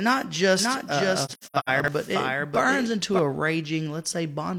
not just a fire, but it burns into a raging, let's say,